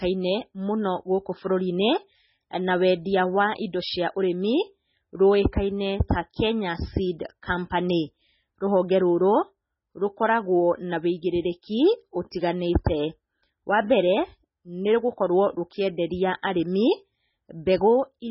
rũĩkaine mũno gũkũ bũrũri-inĩ na wendia wa indo cia ũrĩmi rũĩkaine ta Kenya Seed Company. Rũhonge rũrũ rũkoragwo na ũigĩrĩrĩki ũtiganĩte. Wa mbere nĩ gũkorwo rũkĩenderia arĩmi mbegũ